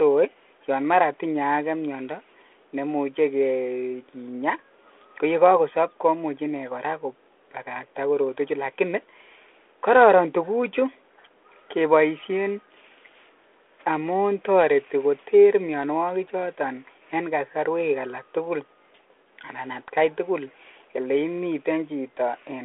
koroi yon mara tinye ake mnyondo nemuche kenya ko yekakosop komuchei ine kopakakta korotwek chu, lakini kororon tuguchu keboishen amu toreti koter mionwokik choton en kasarwek alak tugul anan atkai tugul oleimiten chito en